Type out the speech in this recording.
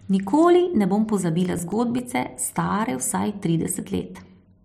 Nikoli ne bom pozabila zgodbice, stare vsaj trideset let.